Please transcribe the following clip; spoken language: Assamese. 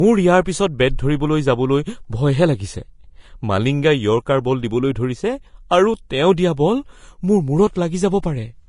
মোৰ ইয়াৰ পিছত বেট ধৰিবলৈ যাবলৈ ভয়হে লাগিছে। মালিংগাই য়ৰ্কাৰ বল দিবলৈ ধৰিছে আৰু তেওঁ দিয়া বল মোৰ মূৰত লাগি যাব পাৰে।